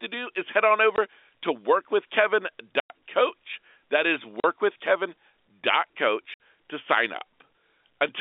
to do is head on over to workwithkevin.coach. That is workwithkevin.coach to sign up. Until